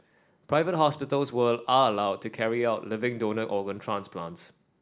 private hospitals are allowed to carry out living donor organ transplants